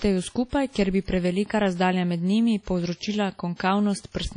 ju skupaj, ker bi prevelika razdalja med njimi povzročila konkavnost prsnega